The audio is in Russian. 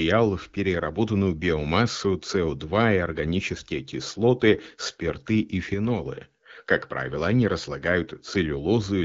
в переработанную биомассу, СО2 и органические кислоты, спирты и фенолы. Как правило, они разлагают целлюлозу и